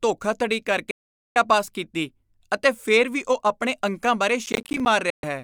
ਧੋਖਾਧੜੀ ਕਰਕੇ ਪਾਸ ਕੀਤੀ ਅਤੇ ਫਿਰ ਵੀ ਉਹ ਆਪਣੇ ਅੰਕਾਂ ਬਾਰੇ ਸ਼ੇਖੀ ਮਾਰ ਰਿਹਾ ਹੈ।